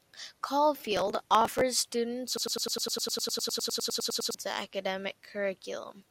Caulfield offers students its academic curriculum.